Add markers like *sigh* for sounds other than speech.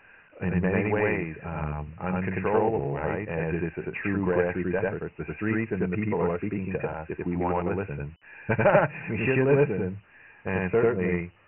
In many ways, um, uncontrollable, right? As it's true grassroots efforts. The streets and the people are speaking to us. If we want to listen, *laughs* we should listen and certainly